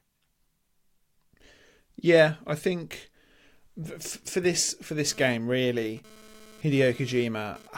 Yeah, I think for this for this game really Hideo Kojima